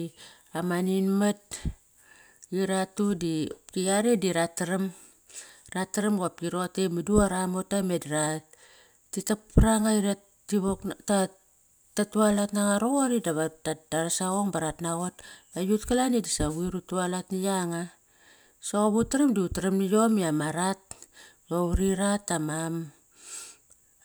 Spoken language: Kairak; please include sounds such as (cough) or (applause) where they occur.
ama nin mat ira tu di yare di rataram. Rataram i qopki roqote i mudu ara mota meda ra ritak par anga (unintelligible) tat tualat nanga roqori dara saqong ba naqot. Ayut kalani, dasa quir utualat na yanga, soqop utaram du utaram na yom iama rat, ba va uri rat dama